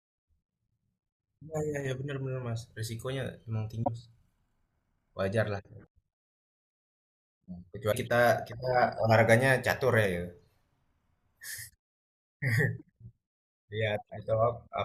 Iya iya iya, benar-benar Mas, risikonya emang tinggi, Mas, wajar lah, kecuali kita kita olahraganya catur ya gitu, iya atau